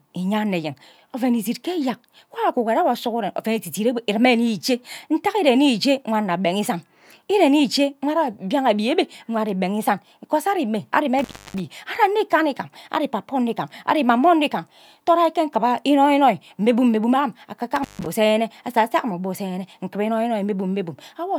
wyen onno enyen oven idit ke eyak wan akugore oven edit enwe irime nni ije ntake irime ije nwa onno agbeghe isan ire nni ijo wo ari mbian agbi enwe agbege isan because ari mhe ari mme agbi ari anno ikan igam ari papa onno igam ari mama onno igan lorei nkiba inonoyi mme bum mme bum am akano usanne asasam ugbe isainne nkibe inonoyi inonoyi mme bum awo